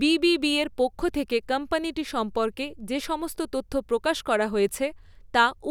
বি.বি.বির পক্ষ থেকে কোম্পানিটি সম্পর্কে যে সমস্ত তথ্য প্রকাশ করা হয়েছে, তা